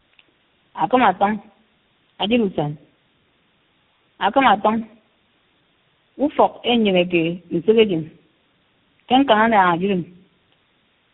ákámá átóñ ájed usán, ákámá átóñ. Ufók éyénéké ñsékájén ké ñkáñ ánnáñ ájid'em,